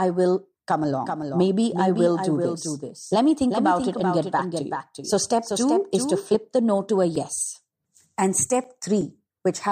I will come along. Maybe I will do this. Let me think about it and get back to you. So, step two is to flip the no to a yes. And step three, which